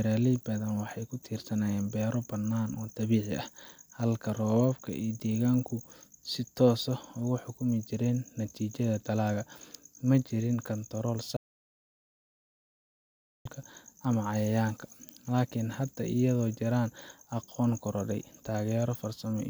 beeraley badan waxay ku tiirsanaayeen beero bannaan oo dabiici ah, halkaas oo roobka iyo deegaanku si toos ah u xukumi jireen natiijada dalagga. Ma jirin kantarool sax kuleylka, ama cayayaanka. Laakiin hadda, iyadoo ay jiraan aqoon korodhay, taageero farsamo,